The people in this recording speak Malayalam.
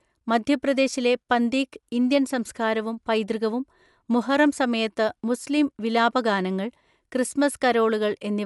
മധ്യപ്രദേശിലെ പന്തീക് ഇന്ത്യൻ സംസ്കാരവും പൈതൃകവും, മുഹറം സമയത്ത് മുസ്ലീം വിലാപഗാനങ്ങൾ, ക്രിസ്മസ് കരോളുകൾ എന്നിവ